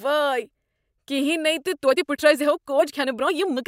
وٲے! کہینۍ نے تہٕ توتہ پٔٹھرٲوۍ زِہو کوج کھینہٕ برۄنہہ یم مٔکٕرۍ